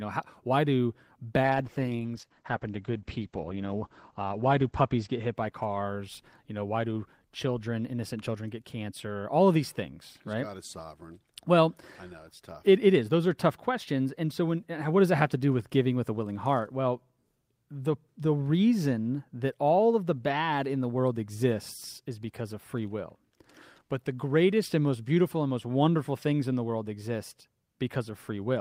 know, how, why do bad things happen to good people? You know, uh, why do puppies get hit by cars? You know, why do children, innocent children, get cancer? All of these things, right? God is sovereign. Well, I know it's tough. It, it is. Those are tough questions. And so, when uh, what does it have to do with giving with a willing heart? Well, the the reason that all of the bad in the world exists is because of free will. But the greatest and most beautiful and most wonderful things in the world exist because of free will.